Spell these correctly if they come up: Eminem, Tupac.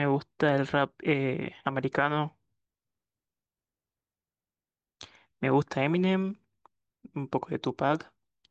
gusta el rap eh, americano, me gusta Eminem, un poco de Tupac.